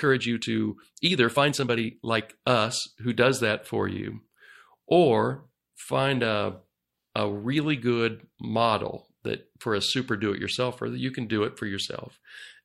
encourage you to either find somebody like us who does that for you or find a a really good model that for a super do it yourselfer that you can do it for yourself